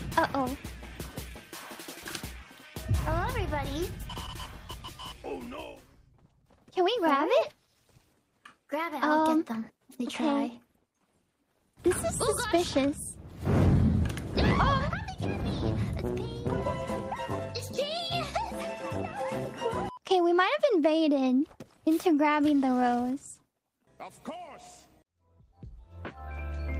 Uh-oh. Hello, everybody. Oh, no. Can we grab it? Grab it. I'll um, get them if they okay. try. This is oh, suspicious. No! Oh! Okay, we might have invaded into grabbing the rose. Of course!